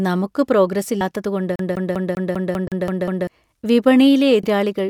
നമുക്ക് പ്രോഗ്രസ് ഇല്ലാത്തതുകൊണ്ട് വിപണിയിലെ എതിരാളികൾ